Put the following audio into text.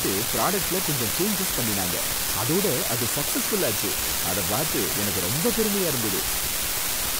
ப்ராடக்ட்ல கொஞ்சம் சேஞ்சஸ் பண்ணினாங்க, அதோட அது சக்சஸ்ஃபுல்லாச்சு, அத பார்த்து எனக்கு ரொம்ப பெருமையா இருந்தது.